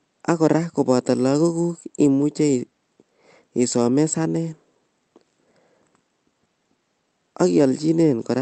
ak koraa koboto lagokuk imuche isomesanen ak iolchinen koraa